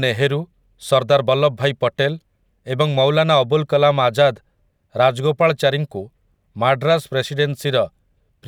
ନେହେରୁ, ସର୍ଦ୍ଦାର୍ ବଲ୍ଲବଭାଇ ପଟେଲ୍ ଏବଂ ମୌଲାନା ଅବୁଲ୍ କଲାମ୍ ଆଜାଦ୍ ରାଜଗୋପାଳଚାରୀଙ୍କୁ ମାଡ୍ରାସ ପ୍ରେସିଡେନ୍ସିର